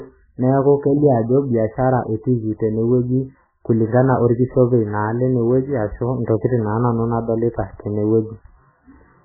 orkishopei lene naa esiai etiiki.